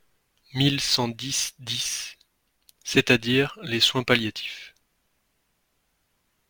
mille cent dix-dix », c’est-à-dire les soins palliatifs.